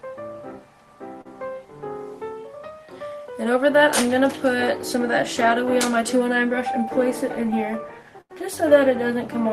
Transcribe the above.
And over that, I'm going to put some of that shadowy on my 209 brush and place it in here just so that it doesn't come